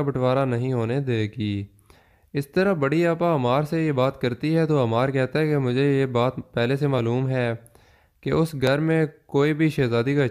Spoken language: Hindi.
बंटवारा नहीं होने देगी इस तरह बड़ी आपा अमार से ये बात करती है तो अमार कहता है कि मुझे ये बात पहले से मालूम है कि उस घर में कोई भी शहज़ादी का